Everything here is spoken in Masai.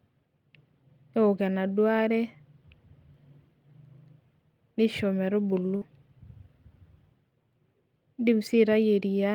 neok enaduo aare nisho metubulu indim is aitau sheria